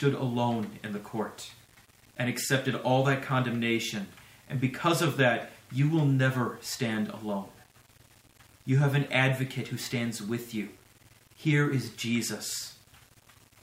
alone in the court and accepted all that condemnation. And because of that, you will never stand alone. You have an advocate who stands with you. Here is Jesus.